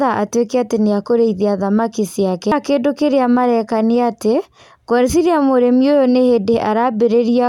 atuĩke nĩ akũrĩithia thamaki ciake. Kĩndũ kĩrĩa mareka nĩ atĩ ngwĩciria mũrĩmi ũyũ nĩ hĩndĩ arambĩrĩria